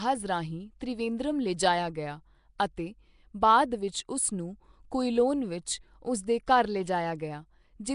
ਜਹਾਜ਼ ਰਾਹੀਂ ਤ੍ਰਿਵੇਂਦਰਮ ਲਿਜਾਇਆ ਗਿਆ ਅਤੇ ਬਾਅਦ ਵਿੱਚ ਉਸ ਨੂੰ ਕੁਈਲੋਨ ਵਿੱਚ ਉਸ ਦੇ ਘਰ ਲਿਜਾਇਆ ਗਿਆ,